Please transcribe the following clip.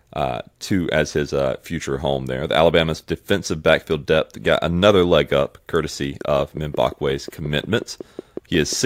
uh, to as his uh, future home there. The Alabama's defensive backfield depth got another leg up courtesy of Mbakwe's commitment. He is